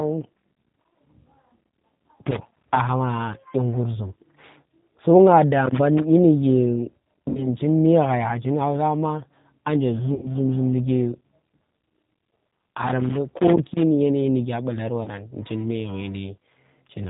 toh ka hama dyingur zum so nga daa mban dyinke beeni chin mee ghayang chin hause ma anje zum zum zum ndike har mbu koki ndi yanayi ndike a ɓalar barang chin me ghindi chin